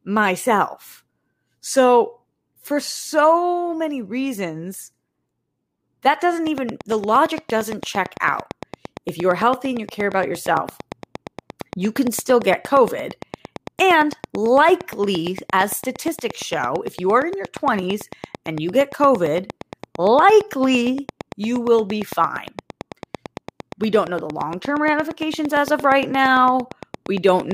myself. So, for so many reasons, that doesn't even, the logic doesn't check out. If you're healthy and you care about yourself, you can still get COVID and likely, as statistics show, if you are in your 20s and you get COVID, likely you will be fine. We don't know the long term ramifications as of right now. We don't